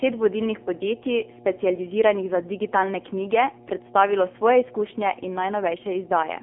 deset vodilnih podjetij, specializiranih za digitalne knjige, predstavilo svoje izkušnje in najnovejše izdaje.